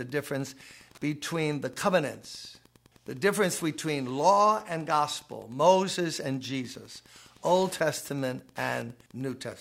difference between the covenants, the difference between law and gospel, Moses and Jesus, Old Testament and New Testament.